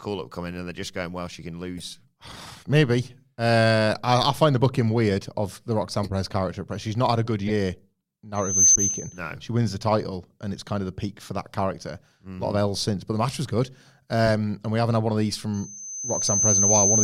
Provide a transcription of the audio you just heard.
call up coming, and they're just going, well, she can lose. Maybe. Uh, I, I, find the booking weird of the Roxanne Perez character. She's not had a good year, narratively speaking. No. She wins the title, and it's kind of the peak for that character. Mm. A lot of mm. L's since, but the match was good. Um, and we haven't had one of these from Roxanne Perez in a while. One of